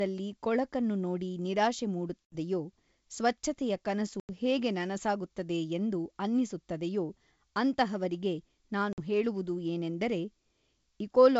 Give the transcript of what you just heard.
ಕೊಳಕನ್ನು ನೋಡಿ ನಿರಾಶೆ ಮೂಡುತ್ತದೆಯೋ, ಸ್ವಚ್ಚತೆಯ ಕನಸು ಹೇಗೆ ನನಸಾಗುತ್ತದೆ ಎಂದು ಅನ್ನಿಸುತ್ತದೆಯೋ ಅಂತಹವರಿಗೆ ನಾನು ಹೇಳುವುದು ಏನೆಂದರೆ